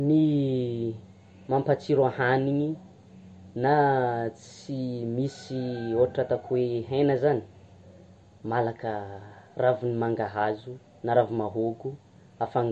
Ny mampatsiro ahaniny na tsy misy ohatra ataoko hoe hena zany, malaka ravin'ny mangahazo na ravi-mahôgo